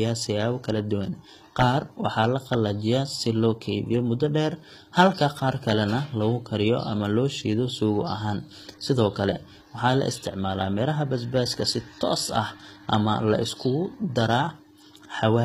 siyaabo kala duwan—qaar waxaa la qalajiyaa si loo kaydiyo muddo dheer, halka qaar kalena lagu kariyo ama loo shiido suugo ahaan. Sidoo kale, waxaa la isticmaalaa miraha basbaaska si toos ah ama la iskugu daro xawaash